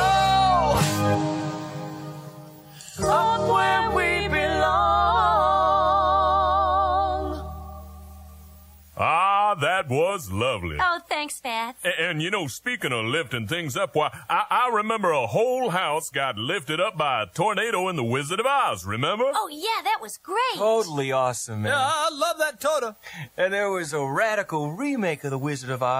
blow. Up where we belong. Ah! Ah, that was lovely. Oh, thanks, Beth. And, and you know, speaking of lifting things up, why, I, I remember a whole house got lifted up by a tornado in The Wizard of Oz, remember? Oh, yeah, that was great. Totally awesome, man. Yeah, I love that Toto. And there was a radical remake of The Wizard of Oz